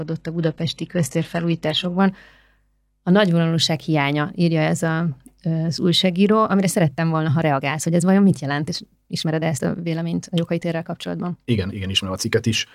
a budapesti köztér felújításokban, a nagyvonalúság hiánya, írja ez a, eh, az újságíró, amire szerettem volna, ha reagálsz, hogy ez vajon mit jelent, és Ismered-e ezt a véleményt a Jokai térrel kapcsolatban? Igen, igen, ismerem a cikket is.